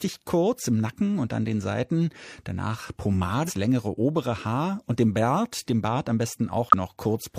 kurz im Nacken und an den Seiten. Danach Pomade längere obere Haar und den Bart, den Bart am besten auch noch kurz